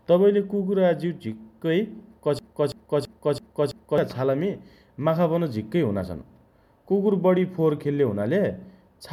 तबै कुकरको जिउ झिक्कै कचेडा छालामी कुकुरे माखा पन झिक्कै हुना छन् । कुकुर फोहोर बढी खेल्ले हुनाले